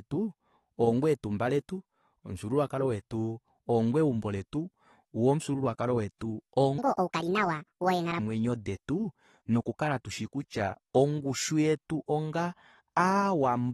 wetu oo ngoo etumba letu omufyuululwakalo wetu oo ngoo eumbo letu woo omufyuululwakalo wetu oongo oukali nawa weenghalamwenyo detu nokukala tushi kutya ongushu yetu onga aawambo